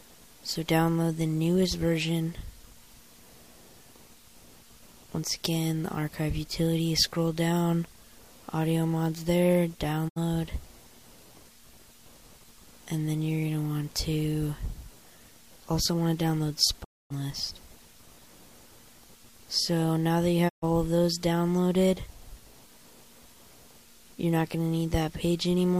So download the newest version. Once again, the archive utility, scroll down, audio mods there, download. And then you're going to want to also want to download spawn list. So now that you all of those downloaded, you're not going to need that page anymore.